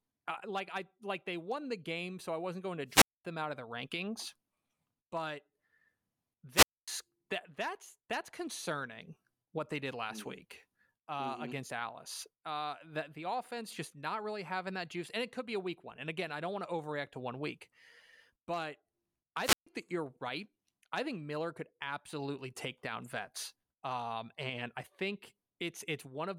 uh, like I, like they won the game. So I wasn't going to them out of the rankings. But they that that's that's concerning what they did last mm-hmm. week uh, mm-hmm. against Alice. Uh, that the offense just not really having that juice, and it could be a weak one. And again, I don't want to overreact to one week, but I think that you're right. I think Miller could absolutely take down Vets, um, and I think it's it's one of